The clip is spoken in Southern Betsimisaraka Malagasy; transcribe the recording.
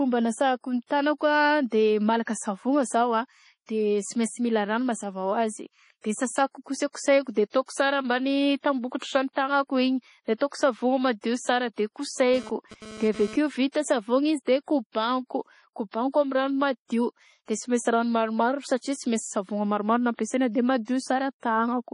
Fomba anasako ny tagnako a d e malaka savogna zaho a de sy mainsy mila rano mazava ho azy de sasako kosekoseko de ataoko sara mbany tambokotra ny tagnako igny de ataoko savogny madio tsara de koseko de avekeo vita savaogny izy de kobaniko, kobaniko amy rano madio de tsy maintsy rano maromaro satria sy mainsy savony maromaro nampesaina de madio tsara ny tagnako.